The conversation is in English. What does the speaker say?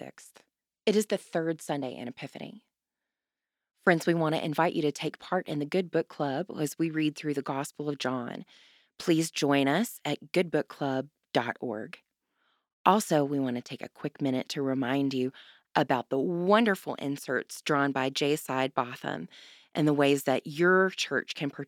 It is the third Sunday in Epiphany. Friends, we want to invite you to take part in the Good Book Club as we read through the Gospel of John. Please join us at goodbookclub.org. Also, we want to take a quick minute to remind you about the wonderful inserts drawn by Jay Sidebottom and the ways that your church can